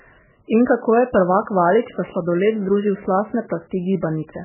In kako je prvak Valič v sladoled združil slastne plasti gibanice?